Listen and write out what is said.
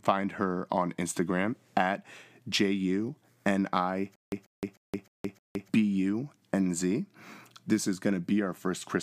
find her on Instagram at J U N I B U N Z. This is going to be our first